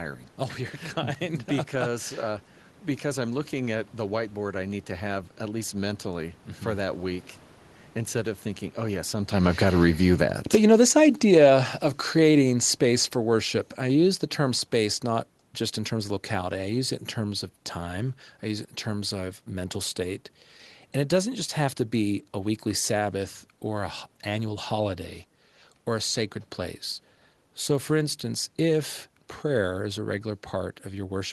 Oh, you're kind. because uh, because I'm looking at the whiteboard I need to have at least mentally mm-hmm. for that week instead of thinking, oh, yeah, sometime I've got to review that. But you know, this idea of creating space for worship, I use the term space not just in terms of locality, I use it in terms of time, I use it in terms of mental state. And it doesn't just have to be a weekly Sabbath or an annual holiday or a sacred place so, for instance, if prayer is a regular part of your worship